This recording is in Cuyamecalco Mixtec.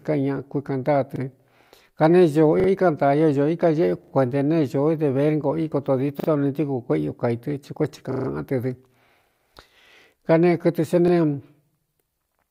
tsinkai ñaꞌa kúi kaꞌn ntáa tɨ kaneé ñoo íkan ntaā io ño ika ñéꞌú ú kueꞌntae nē ñoó de berngoꞌ íkoto diító o ne ntíkun kuéꞌ i u kai tɨ ti kuéétsi kāꞌán tɨ dɨ kaneꞌe kɨtɨ sá ne